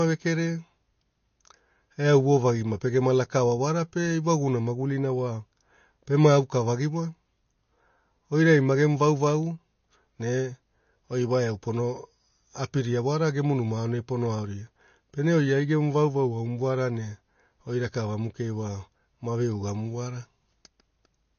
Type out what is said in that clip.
vekere eau vovagi mapege lakaoa wara pe, ewagumona magulina wa pema auka vagi wa. Oi rai magemu vauvau ne oi wa eau pono apiraia wara gemu numa aonai pono aoria pene oi aigema vauvau aumu wara ne oi rakavamu kei wa ma veugamu wara.